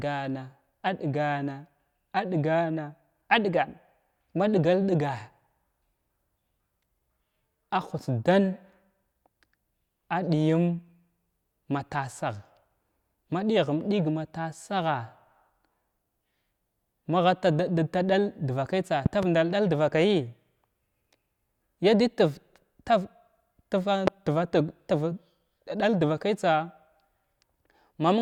adgana aɗgana aɗgana aɗgana ma ɗgal ɗga’a a hutsuv ɗan a ɗiyəm ma tasagha ma ɗighum dəg ma tasagha magha taɗal da taɗal dvakaytsa tavndar ɗal gvakayə yada tir tav taran tirvaləg tirum ɗal davakaytsa ma